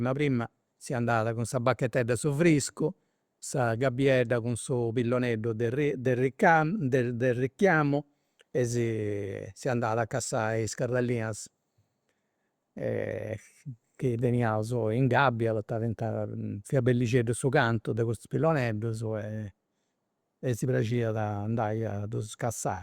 ma prima si andat cun sa bachetedda de su vriscu, sa gabiedda cun su pilloneddu de de richiamu e si andat a cassai is cardellinas. chi teniaus in gabbia poita fiat bellixeddu su cantu de custus pilloneddus e si praxiat andai a ddus cassai.